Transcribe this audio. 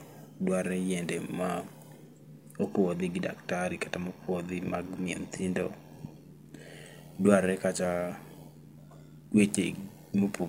dwarore yiende ma opuodhi gi daktari kata mopuodhi mimiyo nthindo. Dwarre kata weche mopogre